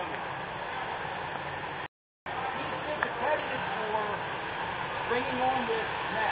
He's been accredited for bringing on this mess.